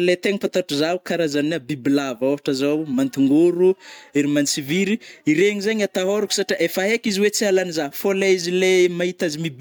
lai tegna fantatro zao karazagna bibilava ôhatra zao mantingôro, iry mantsiviry, iregny zegny atahôrako satria efa aiko izy oe tsy ahalany zah fô izy lai maita izy lai